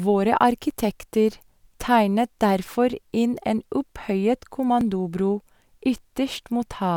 Våre arkitekter tegnet derfor inn en opphøyet "kommandobro" ytterst mot